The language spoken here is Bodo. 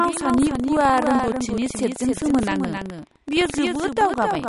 बे मावसानि गुवार रोंग'थिनि सेटजों सोमोनाङो, बियो जोबोद